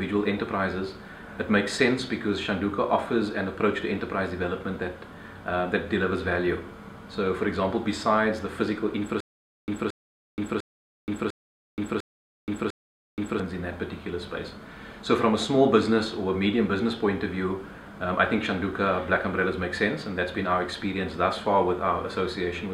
individual enterprises, it makes sense because Shanduka offers an approach to enterprise development that, uh, that delivers value. So, for example, besides the physical infrastructure happens in that particular space. So, from a small business or a medium business point of view, um, I think Shanduka Black Umbrellas make sense, and that's been our experience thus far with our association